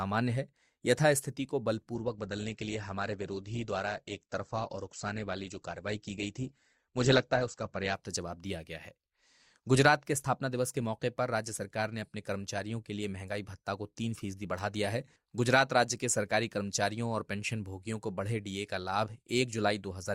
सामान्य है यथा स्थिति को बलपूर्वक बदलने के लिए हमारे विरोधी द्वारा एक तरफा और उकसाने वाली जो कार्रवाई की गई थी मुझे लगता है उसका पर्याप्त जवाब दिया गया है गुजरात के स्थापना दिवस के मौके पर राज्य सरकार ने अपने कर्मचारियों के लिए महंगाई भत्ता को तीन फीसदी बढ़ा दिया है गुजरात राज्य के सरकारी कर्मचारियों और पेंशन भोगियों को बढ़े डीए का लाभ एक जुलाई दो